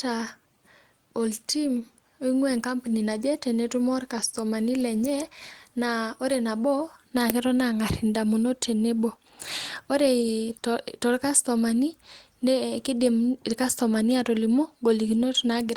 oltim tenetumi irkastomani lenye naa ore nabo na ketoni angar ndamunot tenebo orw torkastomani nelimu ngolikinot nagira